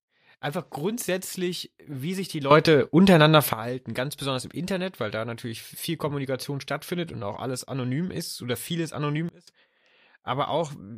einfach grundsätzlich, wie sich die Leute untereinander verhalten, ganz besonders im Internet, weil da natürlich viel Kommunikation stattfindet und auch alles anonym ist oder vieles anonym ist. Aber auch,